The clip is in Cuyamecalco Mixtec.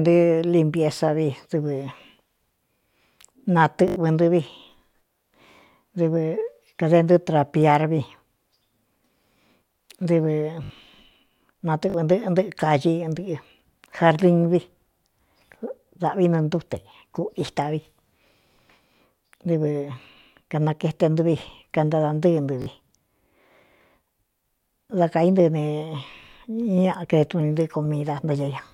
ntɨɨ limpiesa vi dɨvɨ natɨꞌvɨ nɨ vi dɨvɨ kade ntɨ trapiarvi nɨvɨ natɨꞌvɨ ntɨꞌɨnɨꞌɨ kaxi nɨꞌɨ jardin vi dāꞌvi nɨɨ ntúte kuꞌi xta vi ntɨvɨ kanakaete ntɨ vi kantada ntɨ́ɨ ntɨ vi dá kaí nɨ eñaakede tuni ntɨɨ komida ntaña ña